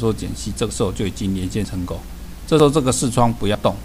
减七，这个时候就已经连线成功。这时候这个视窗不要动，